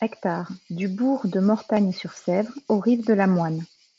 hectares, du bourg de Mortagne-Sur-Sèvre aux rives de la Moine.